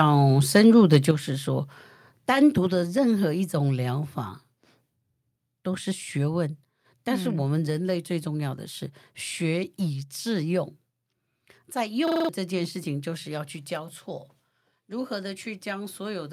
较深入的，就是说，单独的任何一种疗法都是学问，但是我们人类最重要的是学以致用，在用这件事情，就是要去交错。如何的去将所有